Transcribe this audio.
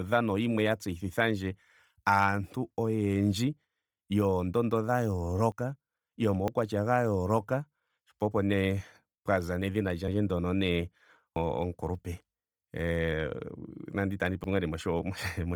yomaudhano oyo yimweya tseyithithandje aantu oyendji. yoondondo dha yooloka. yomaukwatya ga yooloka. po opo nee pwa za nedhina lyandje ndono nee omukulupe nande itandi li popi nee